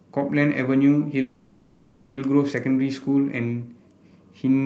Copeland Avenue Hillgrove Secondary School and